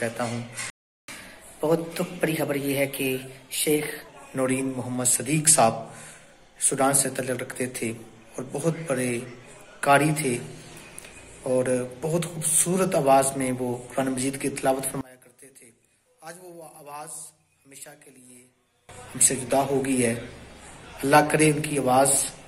कहता हूँ बहुत दुख बड़ी खबर यह है कि शेख नौरीन मोहम्मद सदीक साहब सूडान से तलक रखते थे और बहुत बड़े कारी थे और बहुत खूबसूरत आवाज़ में वो कुरान मजीद की तलावत फरमाया करते थे आज वो आवाज़ हमेशा के लिए हमसे जुदा हो गई है अल्लाह करे उनकी आवाज़